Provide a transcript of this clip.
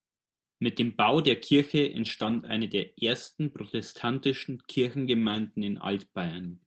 Mit dem Bau der Kirche entstand eine der ersten protestantischen Kirchengemeinden in Altbayern.